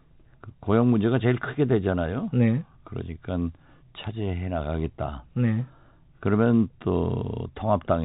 그 고용 문제가 제일 크게 되잖아요. 네. 그러니까 차지해 나가겠다. 네. 그러면 또